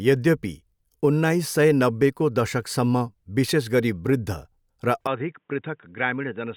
यद्यपि, उन्नाइस सय नब्बेको दशकसम्म विशेष गरी वृद्ध र अधिक पृथक ग्रामीण